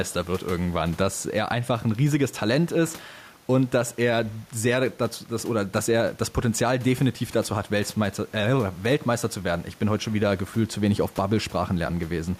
wird irgendwann, dass er einfach ein riesiges Talent ist und dass er sehr dazu, das, oder dass er das Potenzial definitiv dazu hat, Weltmeister, äh, Weltmeister zu werden. Ich bin heute schon wieder gefühlt zu wenig auf Bubble-Sprachen lernen gewesen.